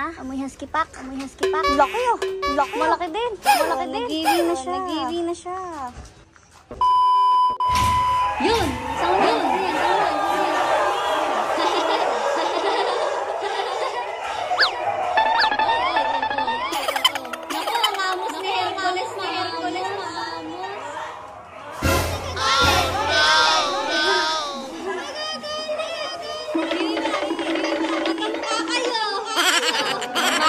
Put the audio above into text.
Ha? Amoy husky pack? Laki oh! Malaki din! Oh, nag na siya. Yun!